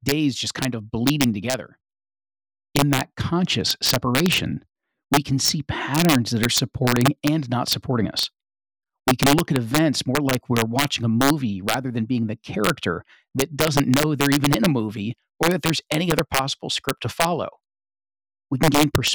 days just kind of bleeding together. In that conscious separation, we can see patterns that are supporting and not supporting us. We can look at events more like we're watching a movie rather than being the character that doesn't know they're even in a movie or that there's any other possible script to follow. We can gain